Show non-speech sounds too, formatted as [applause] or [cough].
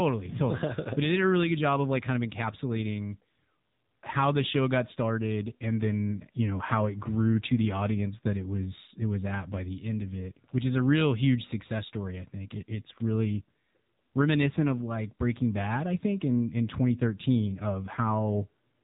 totally, totally. [laughs] but it did a really good job of like kind of encapsulating how the show got started and then you know how it grew to the audience that it was it was at by the end of it which is a real huge success story i think it, it's really reminiscent of like breaking bad i think in in 2013 of how